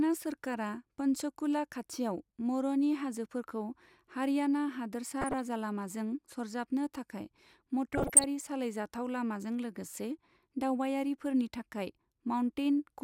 सोरखारा पन्चकूला खाथियाव म'रनी हाजोफोरखौ हारियाणा हादोरसा राजालामाजों सरजाबनो थाखाय मटर गारि सालायजाथाव लामाजों लोगोसे दावबायारिफोरनि थाखाय माउन्टेइन